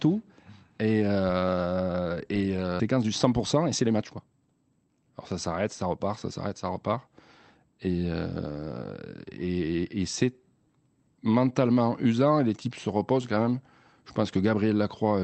Et, euh, il séquence du 100% et c'est les matchs quoi. Alors ça s'arrête, ça repart, ça s'arrête, ça repart. Et, et, et c'est mentalement usant et les types se reposent quand même. Je pense que Gabriel Lacroix,